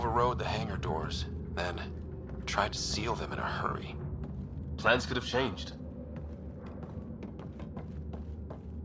overrode the hangar doors, then tried to seal them in a hurry. Plans could have changed.